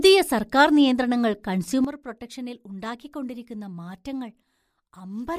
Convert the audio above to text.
പുതിയ സര്‍ക്കാര്‍ നിയന്ത്രണങ്ങൾ കണ്‍സ്യൂമര്‍ പ്രൊട്ടെക്ഷനില്‍ ഉണ്ടാക്കിക്കൊണ്ടിരിക്കുന്ന മാറ്റങ്ങള്‍